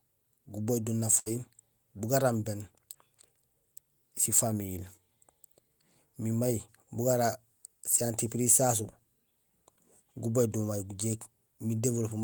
gobaaj do nafahil bu garambéén si famihil imbi may bugara si entreprise sasu gabaaj do may gujéék imbi développemenet